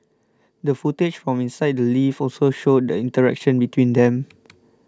the footage from inside the lift also showed the interaction between them